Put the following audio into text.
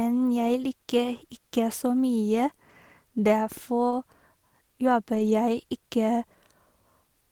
Men jeg liker ikke så mye, derfor jobber jeg ikke